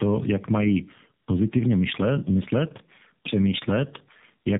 to, jak mají pozitivně myšlet, myslet, přemýšlet,